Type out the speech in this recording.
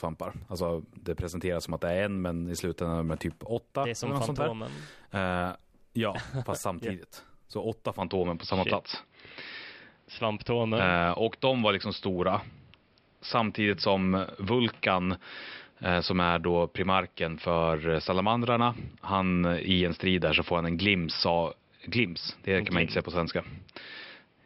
Alltså det presenteras som att det är en men i slutändan är det typ åtta. Det är som Fantomen. Uh, ja, fast samtidigt. yeah. Så åtta Fantomen på samma Shit. plats. Svamptomen. Uh, och de var liksom stora. Samtidigt som Vulkan som är då primarken för salamandrarna. Han i en strid där så får han en glimt glims, det kan man inte säga på svenska.